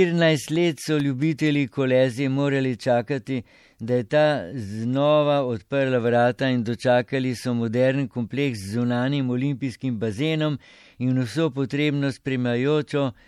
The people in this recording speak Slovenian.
Štirinajst let so ljubitelji Kolezije morali čakati, da je ta znova odprla vrata in dočakali so moderen kompleks z zunanjim olimpijskim bazenom in vso potrebno spremljajočo